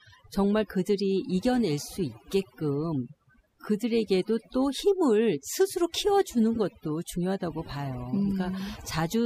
정말 그들이 이겨낼 수 있게끔 그들에게도 또 힘을 스스로 키워주는 것도 중요하다고 봐요. 그러니까 음. 자주